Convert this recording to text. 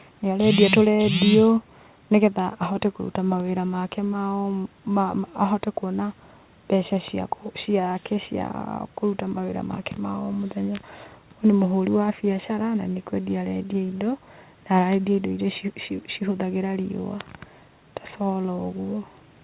nĩ arendia tũrendio, nĩgetha ahote kũruta mawĩra make ma o mũthenya, ahote kwona mbeca cia kũruta mawĩra make ma o mũthenya. Ũyũ nĩ mũhũri wa biacara na nĩ kwendia arendia indo, na arendia indo iria ci hũthagĩra riũa ta solar ũguo.